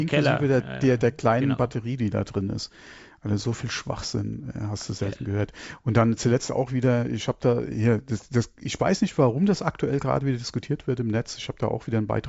inklusive Keller. Der, der, der kleinen genau. Batterie, die da drin ist. Alter, so viel Schwachsinn äh, hast du selten ja. gehört. Und dann zuletzt auch wieder, ich habe da hier, das, das, ich weiß nicht, warum das aktuell gerade wieder diskutiert wird im Netz. Ich habe da auch wieder einen Beitrag